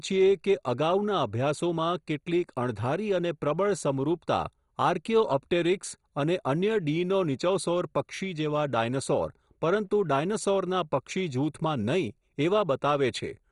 છીએ, કે અગાઉના અભ્યાસોમાં કેટલીક અણધારી અને પ્રબળ સમરુપતા આર્કિયોપ્ટેરિક્સ અને અન્ય ડીઈનોનીચોસૌર પક્ષી જેવા ડાયનાસોર પરંતુ ડાયનાસૉરના પક્ષી જૂથમાં નહીં, એવા બતાવે છે